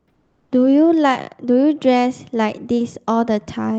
do you like do you dress like this all the time